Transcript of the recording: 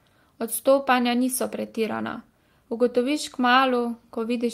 Odstopanja niso pretirana, ugotoviš kmalu, ko vidiš